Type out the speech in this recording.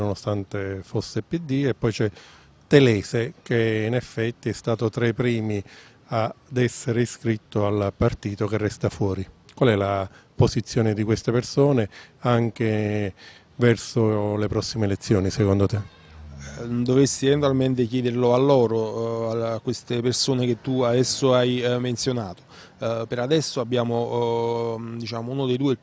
nonostante fosse PD e poi c'è Telese che in effetti è stato tra i primi ad essere iscritto al partito che resta fuori qual è la posizione di queste persone anche verso le prossime elezioni secondo te? Eh, Dovresti eventualmente chiederlo a loro, eh, a queste persone che tu adesso hai eh, menzionato eh, per adesso abbiamo ehm, diciamo, uno dei due, il